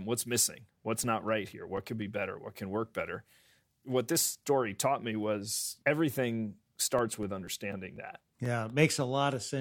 what's missing, what's not right here, what could be better, what can work better. What this story taught me was everything starts with understanding that. Yeah, it makes a lot of sense.